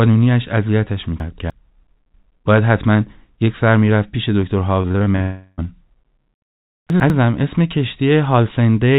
کانونیش اذیتش میکرد باید حتما یک سر میرفت پیش دکتر حاضر مهربان عزیزم اسم کشتی هالسن دیز